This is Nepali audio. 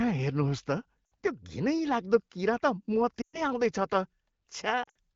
हेर्नुहोस् त, त्यो घिनैलाग्दो किरा त मतिरै आउँदैछ त। छ्या!